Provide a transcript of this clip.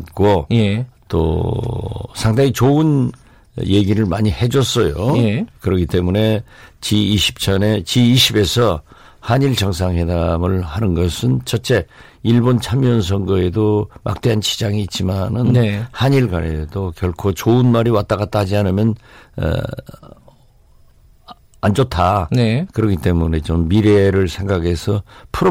해왔고 예. 또 상당히 좋은 얘기를 많이 해줬어요. 예. 그렇기 때문에 G20 전에 G20에서 한일 정상회담을 하는 것은 첫째 일본 참여연 선거에도 막대한 지장이 있지만은 네. 한일 간에도 결코 좋은 말이 왔다 갔다 하지 않으면 어, 안 좋다. 네. 그렇기 때문에 좀 미래를 생각해서